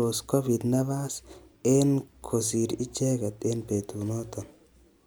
kobit nafas eng kosir icheket eng betut notok.